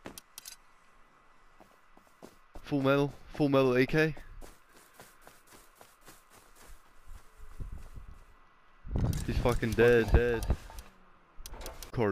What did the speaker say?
Full metal. Full metal AK. He's fucking dead. Cord.